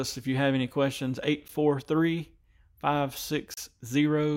us if you have any questions, 843 560